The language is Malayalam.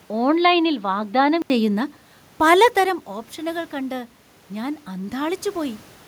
ഓൺലൈനിൽ വാഗ്ദാനം ചെയ്യുന്ന പലതരം ഓപ്ഷനുകൾ കണ്ട് ഞാൻ അന്ധാളിച്ചു പോയി.